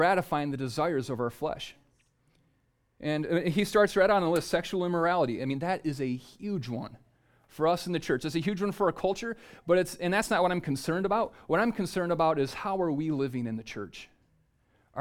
gratifying the desires of our flesh. And uh, he starts right on the list sexual immorality. I mean, that is a huge one for us in the church. It's a huge one for our culture, but it's, and that's not what I'm concerned about. What I'm concerned about is how are we living in the church?